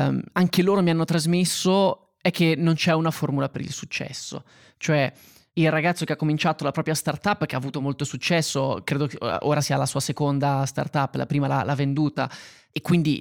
anche loro mi hanno trasmesso è che non c'è una formula per il successo, cioè il ragazzo che ha cominciato la propria startup, che ha avuto molto successo, credo che eh, ora sia la sua seconda startup, la prima l'ha, l'ha venduta, e quindi